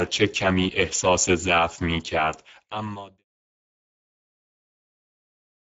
گرچه کمی احساس ضعف می کرد اما دلش مصیبتی را گواهی می داد.